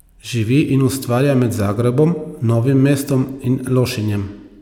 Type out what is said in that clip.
Živi in ustvarja med Zagrebom, Novim mestom in Lošinjem.